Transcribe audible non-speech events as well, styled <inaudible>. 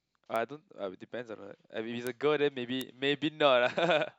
uh I don't I will depends on the if it's a girl then maybe maybe not ah <laughs>